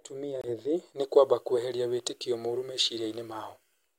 atumia ethĩ nĩ kwamba kweheria wĩtekio moru meciria-inĩ mao.